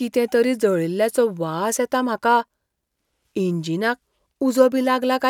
कितें तरी जळिल्ल्याचो वास येता म्हाका. इंजिनाक उजो बी लागला